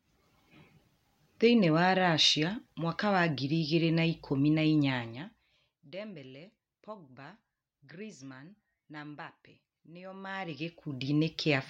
Thĩiniĩ wa Racia mwaka wa ngiri igĩrĩ na ikũmi na inyanya, Dembele, Pogba, Griezmann na Mbappe nĩo marĩ gĩkundi-inĩ kĩa